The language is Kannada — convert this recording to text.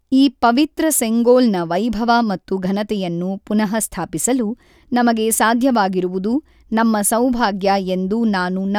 ಈ ಪವಿತ್ರ ಸೆಂಗೋಲ್ ನ ವೈಭವ ಮತ್ತು ಘನತೆಯನ್ನು ಪುನಃಸ್ಥಾಪಿಸಲು ನಮಗೆ ಸಾಧ್ಯವಾಗಿರುವುದು ನಮ್ಮ ಸೌಭಾಗ್ಯ ಎಂದು ನಾನು